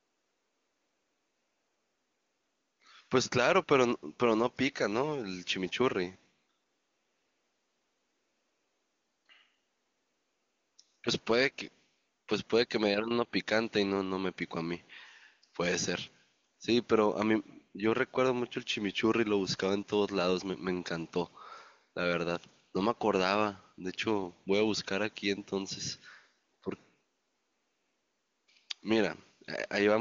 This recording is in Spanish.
pues claro, pero, n- pero no pica, ¿no? El chimichurri. Pues puede que, pues puede que me dieran uno picante y no, no me picó a mí. Puede ser. Sí, pero a mí, yo recuerdo mucho el chimichurri, lo buscaba en todos lados, me, me encantó, la verdad. No me acordaba, de hecho, voy a buscar aquí entonces, porque Mira, eh, ahí